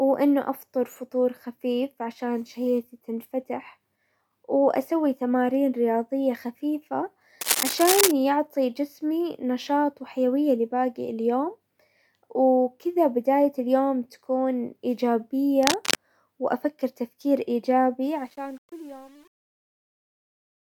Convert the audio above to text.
وانه افطر فطور خفيف عشان شهيتي تنفتح، واسوي تمارين رياضية خفيفة عشان يعطي جسمي نشاط وحيوية لباقي اليوم، وكذا بداية اليوم تكون ايجابية، وافكر تفكير ايجابي عشان كل يومي يكون ايجابي